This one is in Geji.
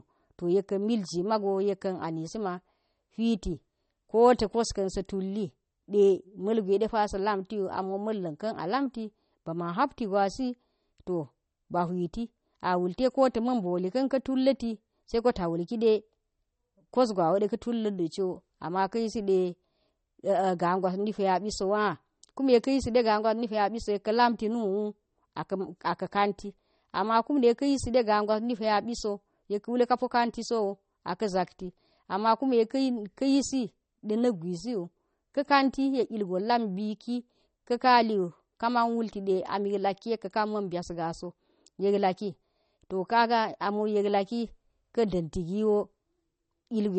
to yeka̱n mil gi ma ko ta̱ kos kan sa tulli depa sa lamti amo mal lank am a lamti ba man hapti gwasito ba hwiti a wul tiɗe kos gwa wu de ka tullat go ama ka yisi de nga gwasni huwa bi so wah kume ka yiside gagwas ni huwabi so yek ka lam ti mii hu a ka kanti am ka yisi de ngagwasa ni inwabiso yak ka̱ wu le ka po kan ti so we aka zak ti ka̱ yisi de nak gwisi wo ka̱ kanti yek ilgon lak mbiki kama wutidde amik laki yek ka kan mbas ga so, yek cak ka danti giwo ilgwe